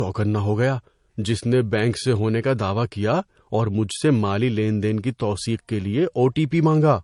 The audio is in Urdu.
چوکنا ہو گیا جس نے بینک سے ہونے کا دعوی کیا اور مجھ سے مالی لین دین کی توثیق کے لیے او ٹی پی مانگا۔